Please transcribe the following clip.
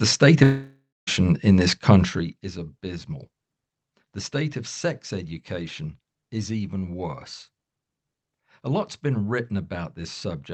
the state of education in this country is abysmal. The state of sex education is even worse. A lot's been written about this subject,